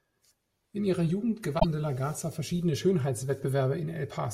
In ihrer Jugend gewann de la Garza verschiedene Schönheitswettbewerbe in El Paso.